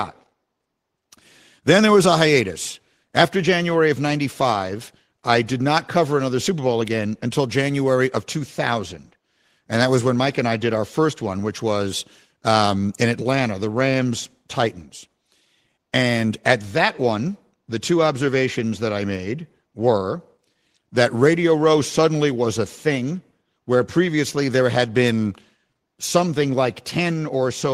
Then there was a hiatus. After January of 95, I did not cover another Super Bowl again until January of 2000. And that was when Mike and I did our first one, which was um, in Atlanta, the Rams Titans. And at that one, the two observations that I made were that Radio Row suddenly was a thing where previously there had been something like 10 or so